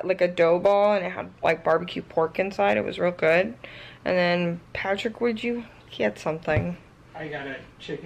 like a dough ball and it had like barbecue pork inside. It was real good. And then Patrick, would you? get something. I got a chicken,